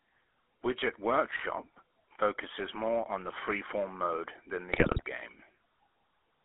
"Widget Workshop" focuses more on the freeform mode than the other game.